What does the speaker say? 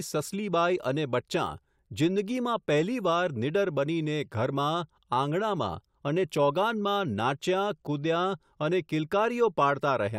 સસલીબાઈ અને બચ્ચાં જિંદગીમાં પહેલી વાર નીડર બનીને ઘરમાં, આંગણામાં અને ચોગાનમાં નાચ્યાં, કૂદ્યાં અને કિલકારીઓ પાડતાં રહ્યાં.